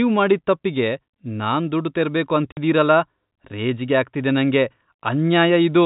ಮಾಡಿದ್ ತಪ್ಪಿಗೆ ನಾನ್ ದುಡ್ಡ್ ತೆರ್ಬೇಕು ಅಂತಿದೀರಲ, ರೇಜಿಗೆ ಆಗ್ತಿದೆ ನಂಗೆ! ಅನ್ಯಾಯ ಇದು.